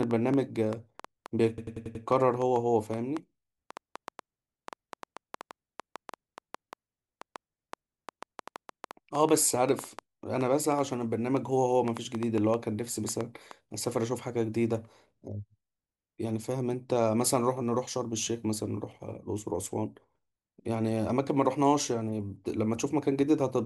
البرنامج آه، بيتكرر هو هو فاهمني اه بس عارف انا بسعى عشان البرنامج هو هو مفيش جديد اللي هو كان نفسي مثلا اسافر اشوف حاجة جديدة يعني فاهم انت مثلا نروح نروح شرم الشيخ مثلا نروح آه، الاقصر واسوان يعني اماكن ما رحناهاش يعني بت- لما تشوف مكان جديد